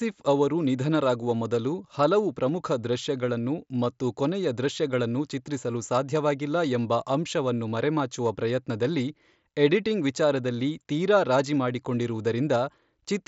ಆಸಿಫ್ ಅವರು ನಿಧನರಾಗುವ ಮೊದಲು ಹಲವು ಪ್ರಮುಖ ದೃಶ್ಯಗಳನ್ನು ಮತ್ತು ಕೊನೆಯ ದೃಶ್ಯಗಳನ್ನು ಚಿತ್ರಿಸಲು ಸಾಧ್ಯವಾಗಿಲ್ಲ ಎಂಬ ಅಂಶವನ್ನು ಮರೆಮಾಚುವ ಪ್ರಯತ್ನದಲ್ಲಿ ಎಡಿಟಿಂಗ್ ವಿಚಾರದಲ್ಲಿ ತೀರಾ ರಾಜಿ ಮಾಡಿಕೊಂಡಿರುವುದರಿಂದ